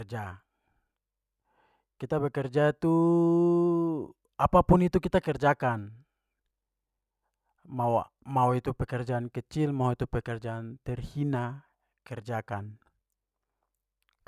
bekerja. Kita bekerja tuh apapun itu kita kerjakan. Mau itu pekerjaan kecil, mau itu pekerjaan terhina, kerjakan.